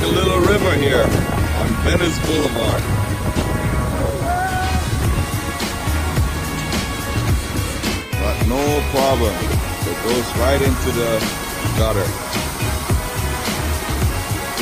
a little river here on Venice Boulevard. But no problem, it goes right into the gutter.